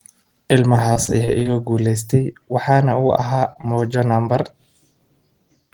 Ilmahaas ayaa iga guulaystay, waxa uu ahaa mojo nambar